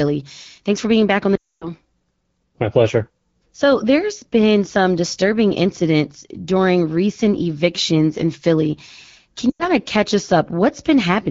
Philly. Thanks for being back on the My pleasure. So, there's been some disturbing incidents during recent evictions in Philly. Can kind of catch us up? What's been happening